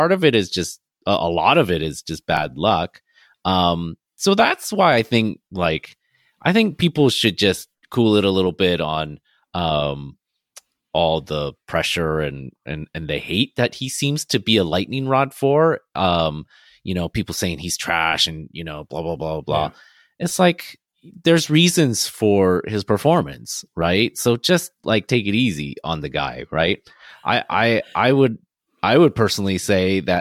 of it is just a, lot of it is just bad luck um so that's why i think like i think people should just cool it a little bit on um all the pressure and and and the hate that he seems to be a lightning rod for um you know people saying he's trash and you know blah blah blah blah yeah. it's like there's reasons for his performance, right? So just like take it easy on the guy, right? I I I would I would personally say that